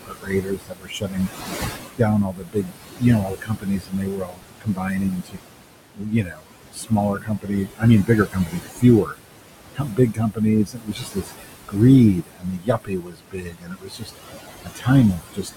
raiders that were shutting down all the big, you know, all the companies, and they were all combining into, you know, smaller companies. I mean, bigger companies, fewer com- big companies, and it was just this greed, and the yuppie was big, and it was just a time of just